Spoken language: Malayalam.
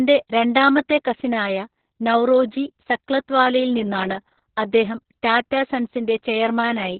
തന്റെ രണ്ടാമത്തെ കസിനായ നൗറോജി സക്ലത്‌വാലയിൽ നിന്നാണ് അദ്ദേഹം ടാറ്റ സൺസിന്റെ ചെയർമാനായി